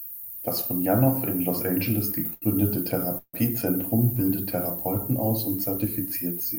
Das von Janov in Los Angeles gegründete Therapiezentrum bildet Therapeuten aus und zertifiziert sie.